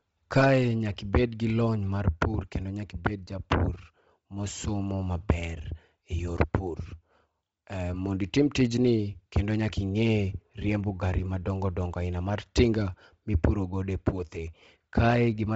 Kae, nyaka ibed gi lony mar pur kendo nyaka ibed japur mosomo maber e yor pur. Mondo itim tijni kendo nyaka ing'e riembo gari madongodongo aina mar tinga mipuro godo e pwothe. Kae gima